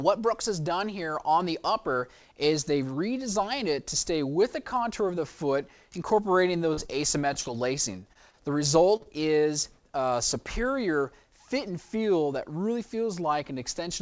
what Brooks has done here on the upper is they've redesigned it to stay with the contour of the foot, incorporating those asymmetrical lacing. The result is a superior fit and feel that really feels like an extension